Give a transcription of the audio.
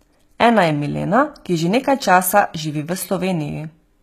Ena je Milena, ki že nekaj časa živi v Sloveniji.